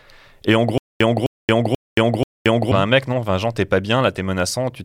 et en gros mhm. ben, mec non enfin Jean t'es pas bien là t'es menaçant tu